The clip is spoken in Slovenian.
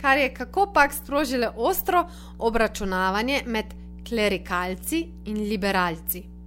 Kar je kakopak sprožilo ostro obračunavanje med klerikalci in liberalci.